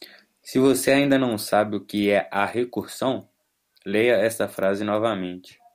Se você ainda não sabe o que é a recursão?, leia esta frase novamente.